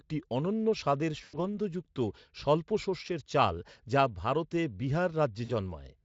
একটি অনন্য স্বাদের, সুগন্ধযুক্ত, স্বল্প শস্যের চাল যা ভারতে বিহার রাজ্যে জন্মায়।